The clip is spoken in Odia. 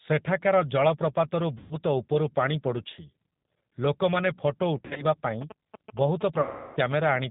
ସେଠାକାର ଜଳପ୍ରପାତରୁ ବହୁତ ଉପରୁ ପାଣି ପଡ଼ୁଛି । ଲୋକମାନେ ଫଟୋ ଉଠାଇବା ପାଇଁ ବହୁତ କ୍ୟାମେରା